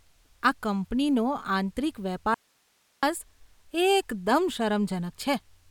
આ કંપનીનો આંતરિક વેપારનો ઈતિહાસ એકદમ શરમજનક છે.